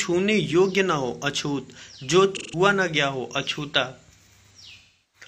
छूने योग्य न हो अछूत जो छुआ न गया हो अछूता